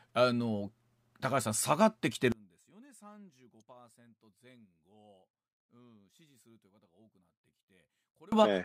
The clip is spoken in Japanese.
あの高橋さん下がってきてるんですよね35%前後。うん、支持するという方が多くなってきてこれは